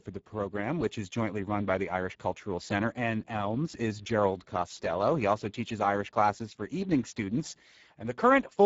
for the program, which is jointly run by the Irish Cultural Center and Elms, is Gerald Costello. He also teaches Irish classes for evening students. And the current